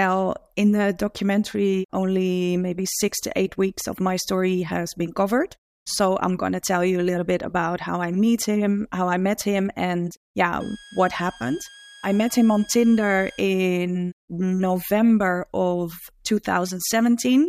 Well, in the documentary, only maybe six to eight weeks of my story has been covered. So I'm going to tell you a little bit about how I meet him, how I met him, and yeah, what happened. I met him on Tinder in November of 2017,